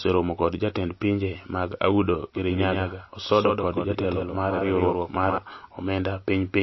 oseromo kod jatend pinje mag Audo, Kirinyaga, Osodo kod jatelo mar riwruok mar Omenda Piny Piny,